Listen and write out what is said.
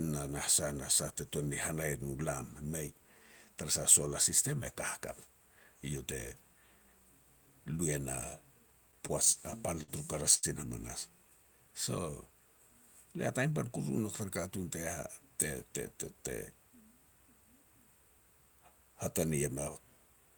na sah, na sah, te tuan ni hanai e ru lam, e mei. Tara sah solar system e ka hakap, eiau te lu e na poaj a pal turu karasin hamanas. So lia hat hainpan koru nouk tara katun te ha te-te-te hatani em a